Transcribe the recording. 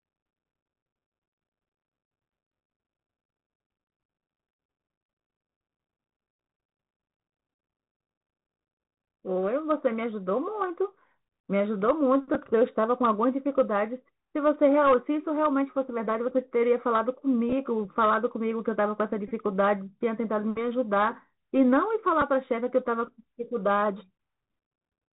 Oi, você me ajudou muito. Me ajudou muito, porque eu estava com algumas dificuldades. Se você real, se isso realmente fosse verdade, você teria falado comigo, falado comigo que eu estava com essa dificuldade, tinha tentado me ajudar e não ir falar para a chefe que eu estava com dificuldade.